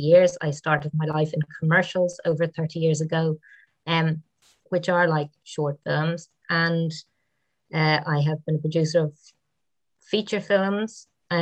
years. I started my life in commercials over 30 years ago, um, which are like short films. And uh, I have been a producer of feature films.